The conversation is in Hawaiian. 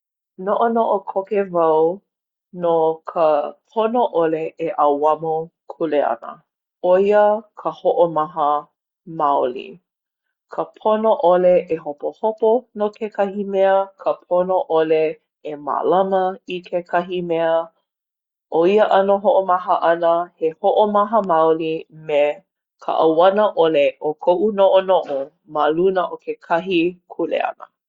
Noʻonoʻo koke wau no ka pono ʻole e ʻauamo kuleana. ʻO ia ka hoʻomaha maoli. Ka pono ʻole e hopohopo no kekahi mea. Ka pono ʻole e mālama i kekahi mea. ʻO ia ʻano hoʻomaha ʻana, he hoʻomaha maoli me ka ʻauana ʻole o koʻu noʻonoʻo ma luna o kekahi kuleana.